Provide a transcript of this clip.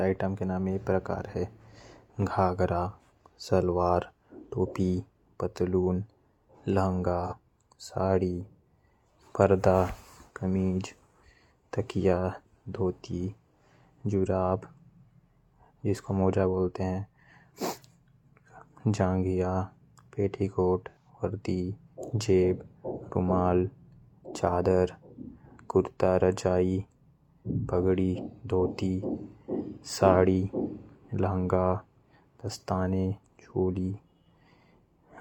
आइटम के नाम ये प्रकार है। घाघरा, सलवार, टोपी, पतलून, धोती, मोजा। पेटीकोट, पगड़ी, दस्ताने, कम्बल, दस्तान,